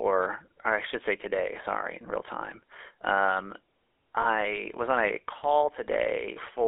for, or I should say today, sorry, in real time. Um, I was on a call today